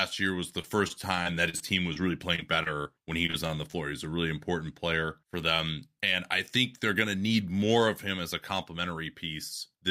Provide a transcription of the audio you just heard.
last year was the first time that his team was really playing better when he was on the floor. He's a really important player for them. And I think they're going to need more of him as a complementary piece